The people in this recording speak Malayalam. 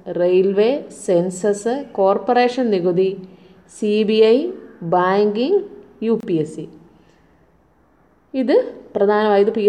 റെയിൽവേ സെൻസസ് കോർപ്പറേഷൻ നികുതി C B I banking U P S C ഇത് പ്രധാനമായി ഇത് പി